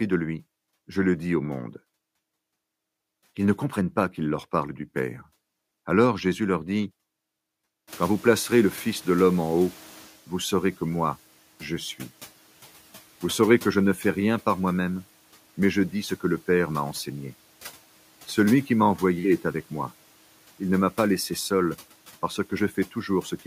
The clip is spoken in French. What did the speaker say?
de lui, je le dis au monde. Ils ne comprennent pas qu'il leur parle du Père. Alors Jésus leur dit, Quand vous placerez le Fils de l'homme en haut, vous saurez que moi, je suis. Vous saurez que je ne fais rien par moi-même, mais je dis ce que le Père m'a enseigné. Celui qui m'a envoyé est avec moi. Il ne m'a pas laissé seul, parce que je fais toujours ce qui